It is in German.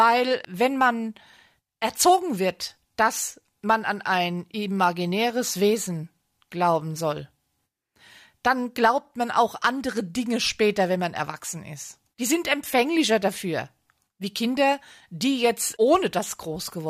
weil wenn man erzogen wird, dass man an ein imaginäres Wesen glauben soll, dann glaubt man auch andere Dinge später, wenn man erwachsen ist. Die sind empfänglicher dafür, wie Kinder, die jetzt ohne das groß